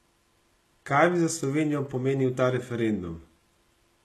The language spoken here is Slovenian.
Kaj bi za Slovenijo pomenil ta referendum?